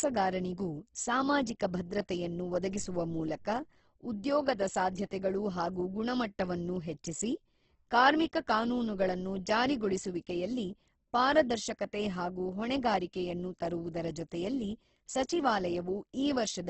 ಕೆಲಸಗಾರನಿಗೂ ಸಾಮಾಜಿಕ ಭದ್ರತೆಯನ್ನು ಒದಗಿಸುವಮೂಲಕ ಉದ್ಯೋಗದ ಸಾಧ್ಯತೆಗಳು ಹಾಗೂ ಗುಣಮಟ್ಟವನ್ನು ಹೆಚ್ಚಿಸಿ, ಕಾರ್ಮಿಕ ಕಾನೂನುಗಳನ್ನು ಜಾರಿಗೊಳಿಸುವಿಕೆಯಲ್ಲಿ ಪಾರದರ್ಶಕತೆ ಹಾಗೂ ಹೊಣೆಗಾರಿಕೆಯನ್ನು ತರುವುದರ ಜೊತೆಯಲ್ಲಿ ಸಚಿವಾಲಯವು ಈ ವರ್ಷದಲ್ಲಿ